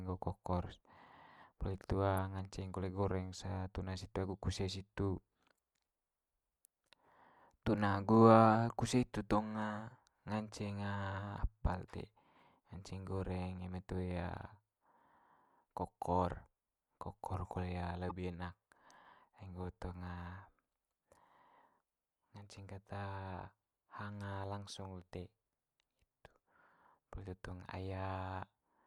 nggo kokor's. Poli hitu nganceng kole goreng's tuna situ agu kuse situ. Tuna agu kuse situ tong nganceng apa lite nganceng goreng eme toe kokor, kokor kole lebi enak ai nggo tong nganceng kat hang langsung lite, itu. Poli itu tong ai